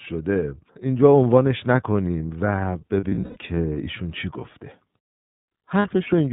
شده اینجا عنوانش نکنیم و ببینیم که ایشون چی گفته حرفش رو اینجوری